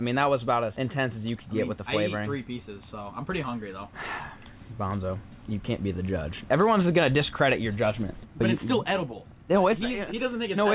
mean, that was about as intense as you could I get mean, with the flavoring. I ate three pieces, so I'm pretty hungry though. Bonzo, you can't be the judge. Everyone's gonna discredit your judgment. But, but you, it's still edible. No, it's He's, he doesn't think it's no, edible.